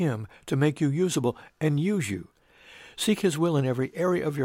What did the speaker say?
Him to make you usable and use you. Seek His will in every area of your